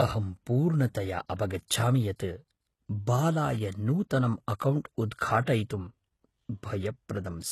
अहं पूर्णतया अवगच्छामि यत् बालाय नूतनं अकौण्ट् उद्घाटयितुं भयप्रदं